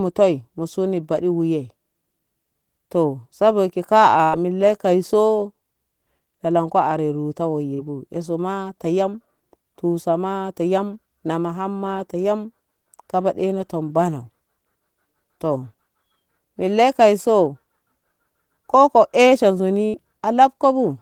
mutai mu suni baɗi mu ye to sabi ka'a millai kai so lalanko are ruta wai ye bu e so ma kayam tusa ma to yam na ma ham to yam kafa ɗena tom bano to millai kai so ko- ko eshe nzuni a lafko bu